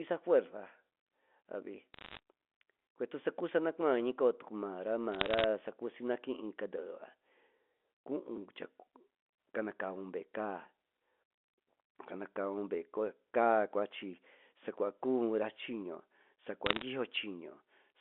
saa fuerza abi cue tusa cubisa naa cuaiñira maarasiyna kiy cuú chaa canavu beeca cuachi saa cuaa cubura chiño sacua dyiso chiño